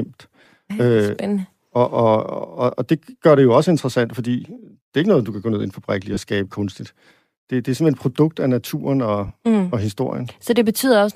glimt. Øh, Spændende. Og, og, og, og det gør det jo også interessant, fordi det er ikke noget, du kan gå ned i en fabrik lige og skabe kunstigt. Det, det er simpelthen et produkt af naturen og, mm. og historien. Så det betyder også